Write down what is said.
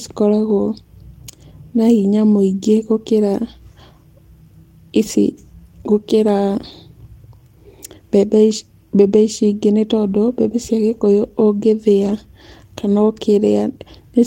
cikoragwo na hinya mũingĩ gũkĩra ici, gũkĩra mbembe ici, mbembe ici ingĩ nĩtondũ mbembe cia gĩkũyũ ũngĩthĩa kana ũkĩrĩa nĩ